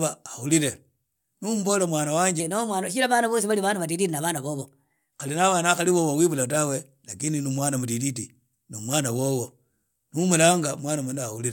ahaulile nu umbola mwana wanje anaoho mwana cjira baana bosi wadidi no bana bobo khali ni atabe mwana wa wibula tawe lakini ni mwana mdididi ni omwana wowo ni umulanaga ahulile